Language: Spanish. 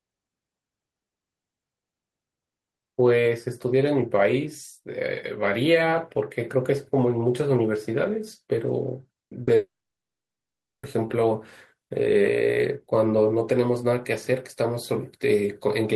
Pues estudiar en mi país eh, varía porque creo que es como en muchas universidades, pero de ejemplo, eh, cuando no tenemos nada que hacer, que estamos sol- eh, co- en